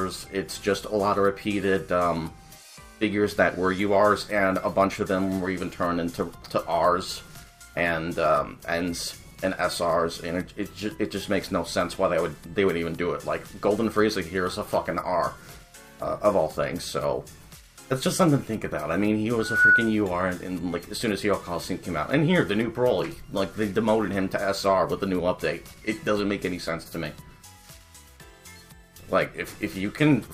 It's just a lot of repeated um, figures that were URs, and a bunch of them were even turned into to Rs and um, and and SRs, and it, it, ju it just makes no sense why they would they would even do it. Like Golden Frieza here is a fucking R uh, of all things, so that's just something to think about. I mean, he was a freaking UR, and, and like as soon as Hero Colosseum came out, and here the new Broly, like they demoted him to SR with the new update. It doesn't make any sense to me. Like if if you can